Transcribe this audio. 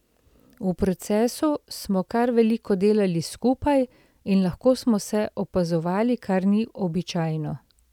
V procesu smo kar veliko delali skupaj in lahko smo se opazovali, kar ni običajno.